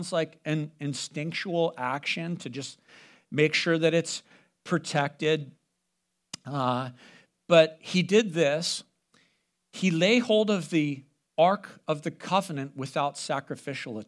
like an instinctual action to just make sure that it's protected. Uh, but he did this. He lay hold of the Ark of the Covenant without sacrificial